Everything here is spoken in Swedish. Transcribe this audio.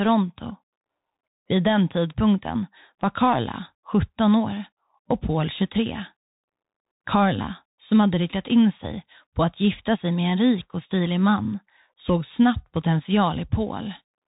Toronto. Vid den tidpunkten var Carla 17 år och Paul 23. Carla, som hade riktat in sig på att gifta sig med en rik och stilig man, såg snabbt potential i Paul